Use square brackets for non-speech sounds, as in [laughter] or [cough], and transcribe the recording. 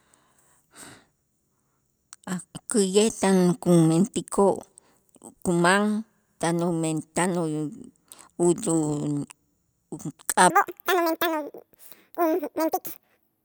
[hesitation] A' käyej tan kumentikoo' kuman tan umen tan [unintelligible] k'ab'oo' tan umen tan u- umentik